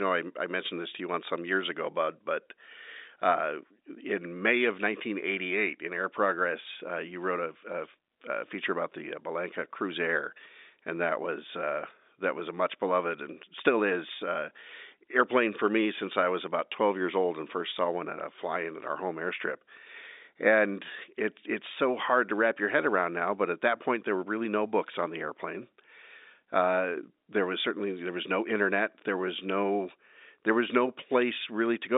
know I, I mentioned this to you once some years ago, Budd, but uh, in May of 1988, in Air Progress, uh, you wrote a, a, a, feature about the uh, Bellanca Cruisair, and that was uh, that was a much beloved and still is uh, airplane for me since I was about 12 years old and first saw one at a fly in at our home airstrip. And it, it's so hard to wrap your head around now, but at that point, there were really no books on the airplane. Uh, there was certainly there was no internet there was no there was no place really to go